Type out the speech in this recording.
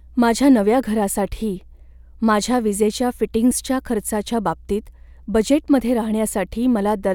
माझ्या नव्या घरासाठी माझ्या विजेच्या फिटिंग्जच्या खर्चाच्या बाबतीत बजेटमध्ये राहण्यासाठी मला